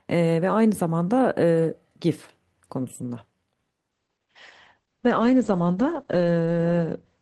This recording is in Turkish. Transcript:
E, ve aynı zamanda e, GIF konusunda. Ve aynı zamanda